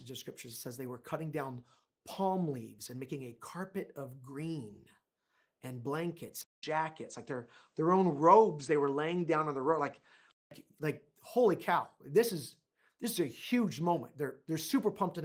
of scripture that says they were cutting down palm leaves and making a carpet of green and blankets and jackets, like their their own robes they were laying down on the road. Like, like, like, holy cow, this is this is a huge moment. They're, they're super pumped and